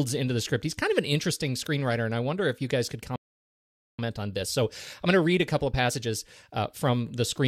into the script. He's kind of an interesting screenwriter, and I wonder if you guys could comment on this. So I'm going to read a couple of passages uh, from the